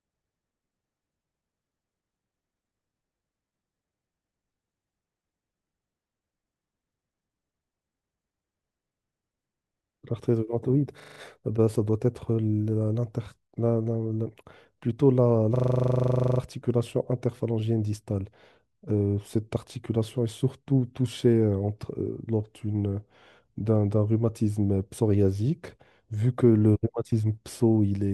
L'arthrite rhumatoïde, eh ben, ça doit être la- l'inter- la- la- la- plutôt la- l'articulation interphalangienne distale. Euh, cette articulation est surtout touchée euh, entre, euh, lors d'une d'un d'un rhumatisme psoriasique, vu que le rhumatisme pso, il est,